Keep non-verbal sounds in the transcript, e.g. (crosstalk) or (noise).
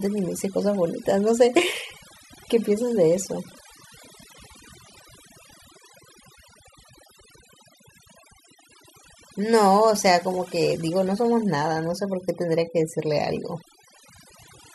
ni me dice cosas bonitas. No sé, (laughs) ¿qué piensas de eso? No, o sea, como que digo, no somos nada, no sé por qué tendría que decirle algo.